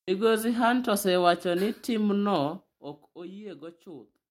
Migosi Hunt osewacho ni timno “ok oyiego chuth.”